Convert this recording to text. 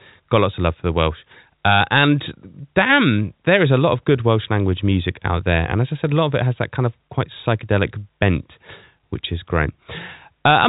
Got lots of love for the Welsh. Uh, and damn, there is a lot of good Welsh language music out there. And as I said, a lot of it has that kind of quite psychedelic bent, which is great. Uh, I